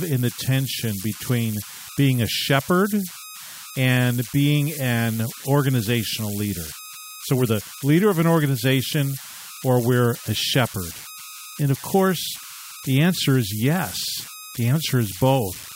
in the tension between being a shepherd and being an organizational leader. So we're the leader of an organization or we're a shepherd. And of course, the answer is yes. The answer is both.